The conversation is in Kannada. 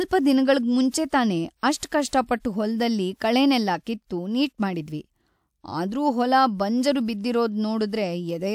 ದಿನಗಳ್ಗ್‌ ಮುಂಚೆ ತಾನೇ ಅಷ್ಟ್‌ ಕಷ್ಟಪಟ್ಟು ಹೊಲದಲ್ಲಿ ಕಳೆನೆಲ್ಲ ಕಿತ್ತು ನೀಟ್‌ ಮಾಡಿದ್ವಿ, ಆದ್ರೂ ಹೊಲ ಬಂಜರು ಬಿದ್ದಿರೋದ್ನೋಡುದ್ರೆ